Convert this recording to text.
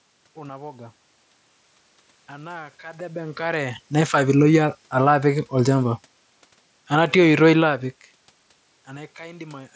kuna poga, enaa katha eba enkare naifaa piilo apik olchamba nee ketia oitoi ilo apik anaye kai indim